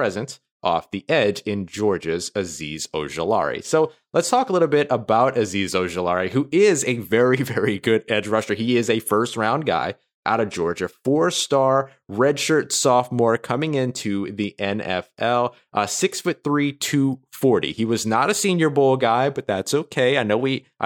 presence off the edge in Georgia's Azeez Ojulari. So let's talk a little bit about Azeez Ojulari, who is a very, very good edge rusher. He is a first round guy out of Georgia, four star redshirt sophomore coming into the NFL, uh, six foot three, 240. He was not a senior bowl guy, but that's okay. I know we I